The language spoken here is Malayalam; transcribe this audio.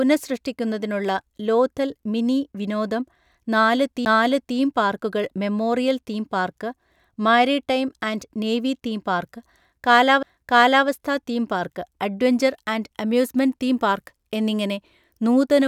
പുനഃസൃഷ്ടിക്കുന്നതിനുള്ള ലോഥൽ മിനി വിനോദം, നാല് തീം പാർക്കുകൾ memorial theme park, maritime and navy theme park, കാലാവസ്ഥാ theme park, adventure and amusement theme park എന്നിങ്ങനെ നൂതനവും